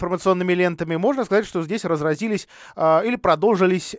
информационными лентами, можно сказать, что здесь разразились а, или продолжились